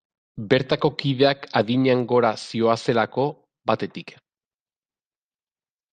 Bertako kideak adinean gora zihoazelako, batetik.